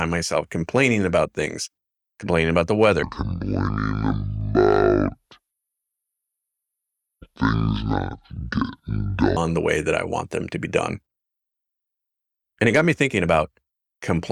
myself complaining about things, complaining about the weather, complaining about things not getting done the way that I want them to be done. And it got me thinking about